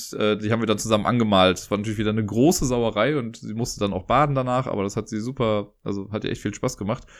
äh, die haben wir dann zusammen angemalt. war natürlich wieder eine große Sauerei und sie musste dann auch baden danach, aber das hat sie super, also hat ihr echt viel Spaß gemacht.